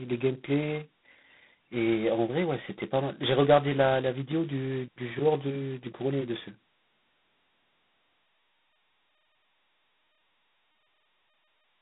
les gameplays. Et en vrai, ouais, c'était pas mal. J'ai regardé la, la vidéo du, du joueur du, du grenier dessus.